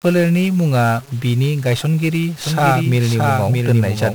राजफोलेरनि मुंआ बिनि गायसनगिरि शाह मीरनि मुङाव दोननाय